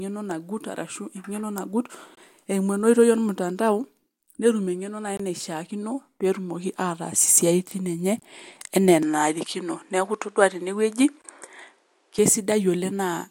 eng'eno nagut arashu eng'eno nagut eimu enoitoi olmutandao netum eng'eno nai naishaakino peetumoki ataas isiaitin enye enaa nanarikino. Neaku toduaa tenewueji kesidai oleng' naa